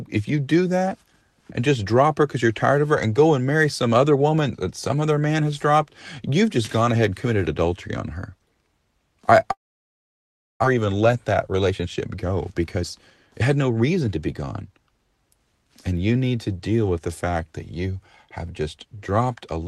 if you do that, and just drop her because you're tired of her and go and marry some other woman that some other man has dropped, you've just gone ahead and committed adultery on her. I, even let that relationship go because it had no reason to be gone. And you need to deal with the fact that you have just dropped a